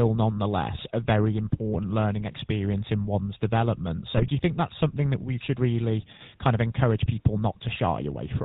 nonetheless a very important learning experience in one's development. So, do you think that's something that we should really kind of encourage people not to shy away from?